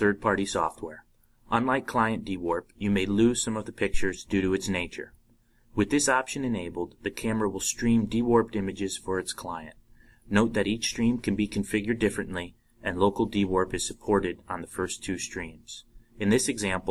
third-party software. Unlike client dewarp, you may lose some of the pictures due to its nature. With this option enabled, the camera will stream dewarped images for its client. Note that each stream can be configured differently, and local dewarp is supported on the first two streams. In this example,